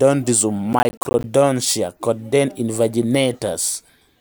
Taurodontism, microdontia, kod dens invaginatus?